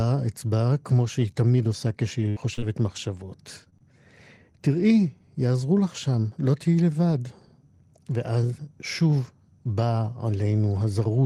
אצבע, כמו שהיא תמיד עושה כשהיא חושבת מחשבות. תראי, יעזרו לך שם, לא תהיי לבד. ואז שוב באה עלינו הזרות